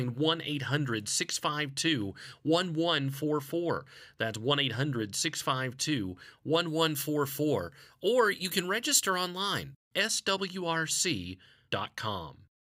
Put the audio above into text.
1 800 652 1144. That's 1 800 652 1144. Or you can register online, swrc.com.